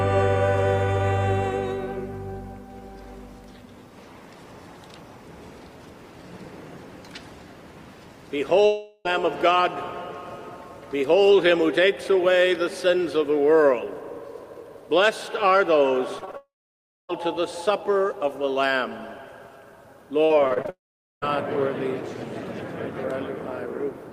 him who takes away the sins of the world. Blessed are those to the supper of the Lamb. Lord, not worthy